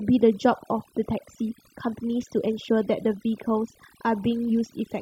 be the job of the taxi companies to ensure that the vehicles are being used